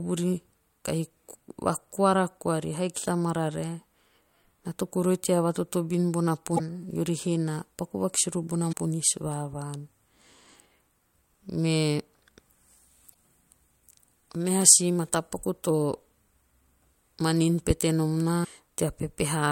vuri kahi vakoara koari. haiki ta mararae. Na toku rori tea vatotobin bona ponis eori he na paku vakis rori bona ponis va vaan. Mea meha si matapaku to manin pete nom naa tea pepeha